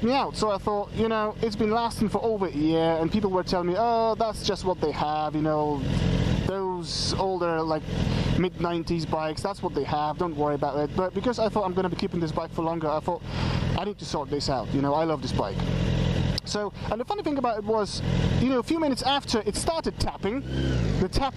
me out. So I thought, you know, it's been lasting for over a year, and people were telling me, oh, that's just what they have, you know, those older, like, mid 90s bikes, that's what they have, don't worry about it. But because I thought I'm going to be keeping this bike for longer, I thought, I need to sort this out, you know, I love this bike. So, and the funny thing about it was, you know, a few minutes after it started tapping, the tapping